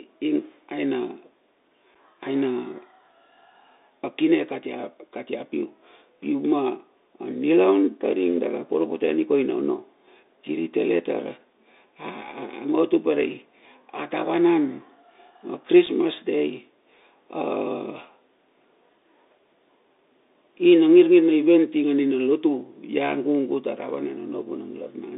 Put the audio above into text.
ing aena, aena kine katia, katia piu, pima anilaun tar ing dala poro pote a nikoina ono, kiri tale tara ngo tuperei, ata vanan a krismas day. ing na ngirngir na event ing ani na lotu, ia a gugu tara vanan ono vunang lar nandi.